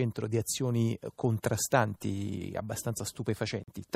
centro di azioni contrastanti abbastanza stupefacenti tra